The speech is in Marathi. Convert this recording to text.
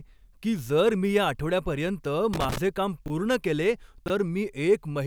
की जर मी या आठवड्यापर्यंत माझे काम पूर्ण केले तर मी एक